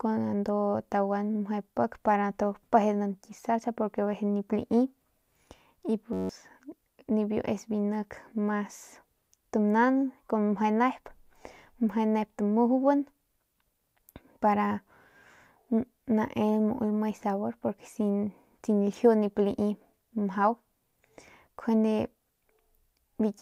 kuandu taguan meje pik para y taguantapejenan ki salsa porqe aveces nip lai y pus nibiu biu nik mas tanaunan kun meje